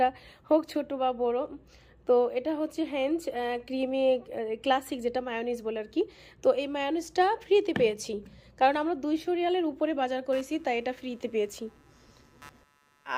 হোক ছোট বা বড় তো এটা হচ্ছে হ্যাঞ্জ ক্রিমি ক্লাসিক যেটা মায়োনিজ বলে আর কি তো এই মায়োনিজটা ফ্রিতে পেয়েছি কারণ আমরা দুইশো রিয়ালের উপরে বাজার করেছি তাই এটা ফ্রিতে পেয়েছি